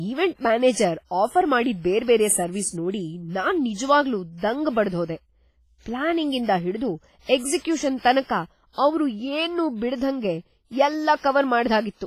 Event manager offer ಮಾಡಿದ್ ಬೇರ್ಬೇರೆ service ನೋಡಿ ನಾನ್‌ ನಿಜ್ವಾಗ್ಲೂ ದಂಗು ಬಡ್ದ್‌ಹೋದೆ - ಪ್ಲಾನಿಂಗಿಂದ ಹಿಡ್ದು ಎಕ್ಸಿಕ್ಯೂಷನ್‌ ತನಕ ಅವ್ರು ಏನ್ನೂ ಬಿಡ್ದಂಗ್ ಎಲ್ಲಾ ಕವರ್‌ ಮಾಡ್ದ್‌ಹಾಗಿತ್ತು!